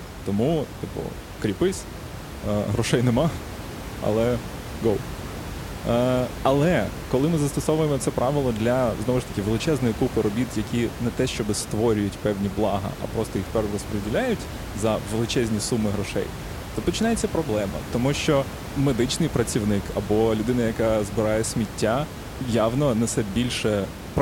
тому, типу, кріпись, е, грошей нема, але go. Е, але коли ми застосовуємо це правило для знову ж таки величезної купи робіт, які не те, щоб створюють певні блага, а просто їх перерозподіляють за величезні суми грошей, то починається проблема, тому що медичний працівник або людина, яка збирає сміття, явно несе більше